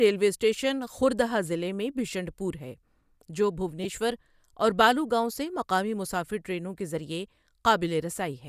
Railway station Khordha ضلع میں Bhusandpur ہے، جو بھونیشور اور بالوگاؤں سے مقامی مسافر ٹرینوں کے ذریعے قابل رسائی ہے۔